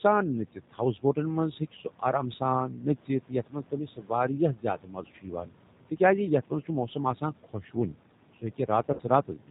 سان نٔژتھ ہاوس بوٹن منٚز ہیٚکہِ سُہ آرام سان نٔژتھ یتھ منٛز تٔمِس واریاہ زیادٕ مزٕ چھُ یِوان تِکیازِ یتھ منٛز چھُ موسم آسان خۄشوُن ، سُہ ہیٚکہِ راتس راتس